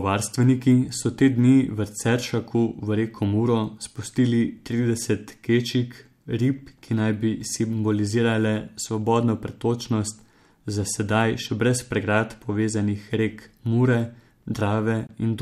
Naravovarstveniki so te dni v Ceršaku v reko Muro spustili trideset kečig, rib, ki naj bi simbolizirale svobodno pretočnost za sedaj še brez pregrad povezanih rek Mure, Drave in